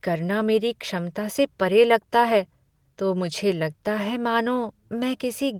करना मेरी क्षमता से परे लगता है, तो मुझे लगता है मानो मैं किसी